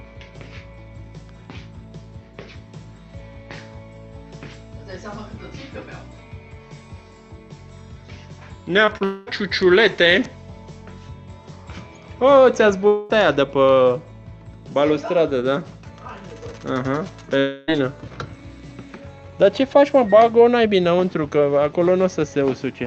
Ne-a pluat ciuciulete. O, oh, ți-a zburat aia de pe balustradă, da? Aha, pelerină. Dar ce faci, mă? Bagă o bine înăuntru, că acolo nu o să se usuce.